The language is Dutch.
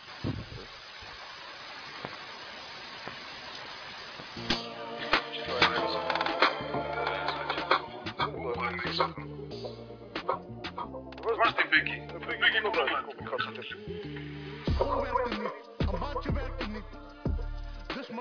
Waar is die Biggie? Biggie nog eruit. Ik ga zitten. Werkte niet, een baantje werkte niet. Dus mijn